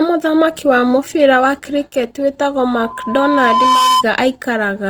mũthaki wa mũbira wa Cricket wĩtagwo McDonald Mariga aikaraga